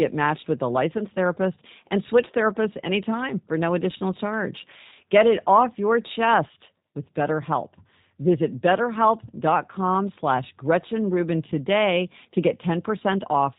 get matched with a licensed therapist and switch therapists anytime for no additional charge. Get it off your chest with BetterHelp. Visit betterhelp.com slash Gretchen Rubin today to get 10% off